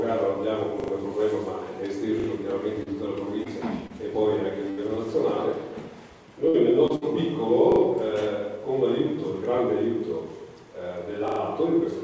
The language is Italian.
locale l'abbiamo come problema, ma è esteso chiaramente in tutta la provincia e poi anche a livello nazionale noi nel nostro piccolo, eh, con l'aiuto, il grande aiuto eh, dell'atto, in questo